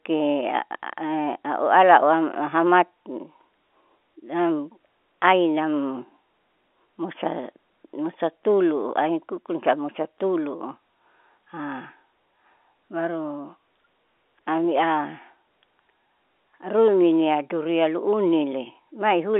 reki a aualauam hamatin siam ainam musa musa tulu aikuku musa tulu, baru ami'a ruiminia duria luunile mai ihulan